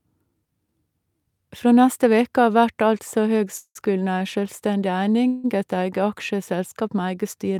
Frå neste veke av vert altså høgskulen ei sjølvstendig eining, eit eige aksjeselskap med eige styre.